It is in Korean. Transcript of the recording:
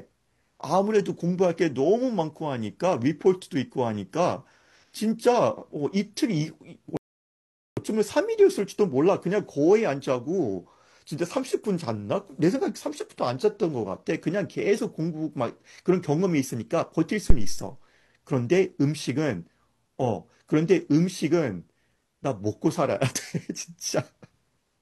아무래도 공부할 게 너무 많고 하니까 리포트도 있고 하니까 진짜 어, 이틀 이 이- 어쩌면 3일이었을지도 몰라. 그냥 거의 안 자고 진짜 30분 잤나? 내 생각에 30분도 안 잤던 것 같아. 그냥 계속 공부 막 그런 경험이 있으니까 버틸 수는 있어. 그런데 음식은 어, 그런데 음식은 나 먹고 살아야 돼, 진짜.